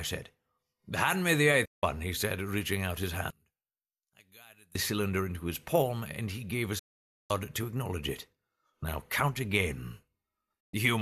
said. Hand me the eighth one, he said, reaching out his hand. I guided the cylinder into his palm, and he gave a nod to acknowledge it. Now count again. Humouring